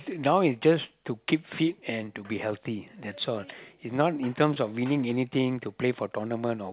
now it's just to keep fit and to be healthy that's all is not in terms of winning anything to play for tournament or